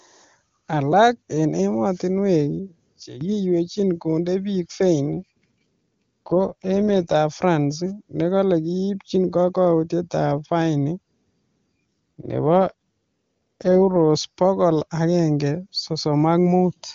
Alak en emotinwek che kiywechin konde bik fain ko emetab France nekole kiipchini kokwoutyetab fain nebo Euros bokol agenge sosom ak mut